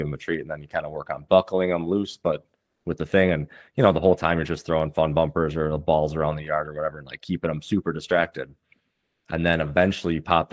them a treat. And then you kind of work on buckling them loose, but with the thing. And, you know, the whole time you're just throwing fun bumpers or balls around the yard or whatever and like keeping them super distracted. And then eventually you pop